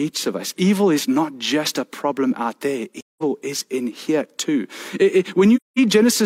each of us. Evil is not just a problem out there, evil is in here too. It, it, when you read Genesis